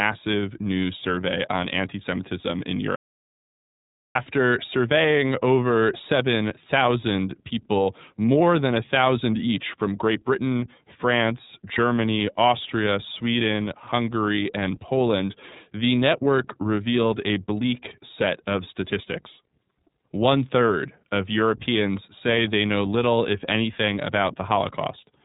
massive new survey on anti Semitism in Europe. After surveying over 7,000 people, more than 1,000 each from Great Britain, France, Germany, Austria, Sweden, Hungary, and Poland, the network revealed a bleak set of statistics one third of Europeans say they know little, if anything, about the Holocaust.